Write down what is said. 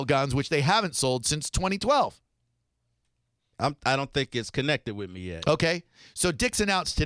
guns, which they haven't sold since 2012. I'm, I don't think it's connected with me yet. Okay. So Dick's announced